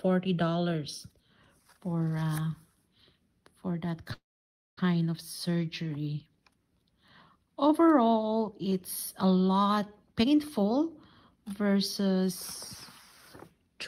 forty dollars for uh, for that kind of surgery. Overall, it's a lot painful versus